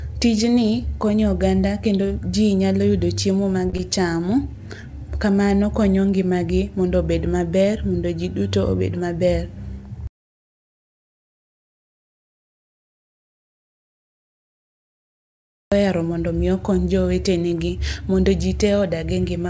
Tijni konyo oganda kendo ji nyalo yudo chiemo magichamo. Kamano konyo ngima gi mondo obed maber mondo giduto obed maber. ohero mondo mi okony jowetene gi mondo ji te odag gi ngima